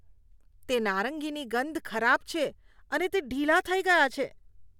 તે નારંગીની ગંધ ખરાબ છે અને તે ઢીલાં થઈ ગયાં છે.